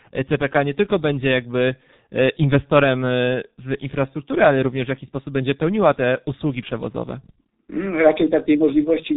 CPK nie tylko będzie jakby e, inwestorem e, w infrastrukturę, ale również w jakiś sposób będzie pełniła te usługi przewozowe? Mm, raczej takiej możliwości